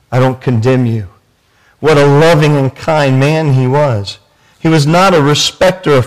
I don't condemn you. What a loving and kind man he was. He was not a respecter of